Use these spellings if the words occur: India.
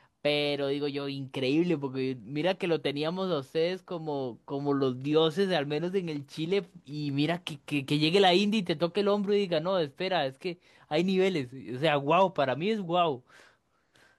pero digo yo, increíble, porque mira que lo teníamos a ustedes como, como los dioses, al menos en el Chile, y mira que, que, que llegue la India y te toque el hombro y diga, no, espera, es que hay niveles. O sea, wow, para mí es wow.